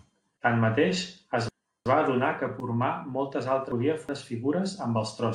Tanmateix, es va adonar que podia formar moltes altres figures amb els